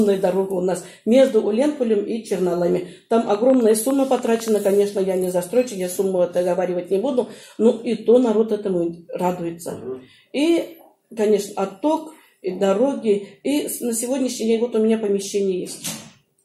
дорога у нас между Уленпулем и Чернолами. Там огромная сумма потрачена, конечно, я не застройщик, я сумму договаривать не буду, но и то народ этому радуется. И, конечно, отток, и дороги, и на сегодняшний день вот у меня помещение есть.